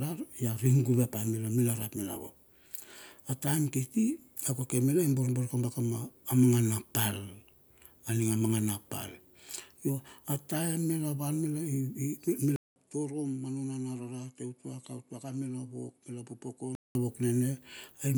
lar yare guguve pa mila rap mila wok. A time kiti a kokoe mila i borbor kabaka ma mangana pal, a ning a mangana pal. Ho a time mila wan mila e mila torom ma nuna na rarate tuaku tuaku mena wok, mila popoko, mila wok nene. Ayi